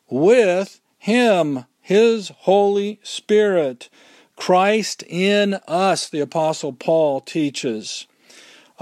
with Him, His Holy Spirit, Christ in us, the Apostle Paul teaches.